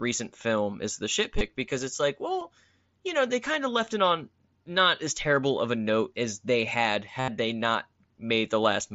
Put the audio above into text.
recent film as the shit pick because it's like, well, you know, they kind of left it on not as terrible of a note as they had had they not made the last